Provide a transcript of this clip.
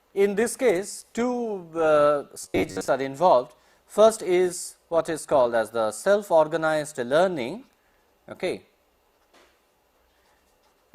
in this case two uh, stages are involved. First is what is called as the self-organized learning. Okay.